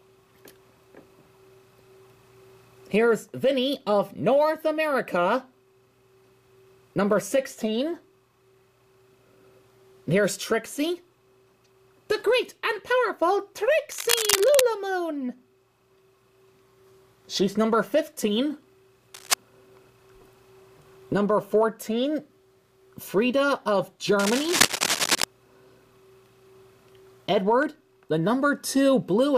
Here's Vinnie of North America, number 16. Here's Trixie, the great and powerful Trixie Lulamoon. She's number 15. Number 14, Frieda of Germany. Edward, the number 2 Blue